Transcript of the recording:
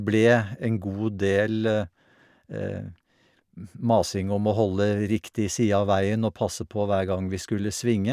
ble en god del masing om å holde riktig side av veien og passe på hver gang vi skulle svinge.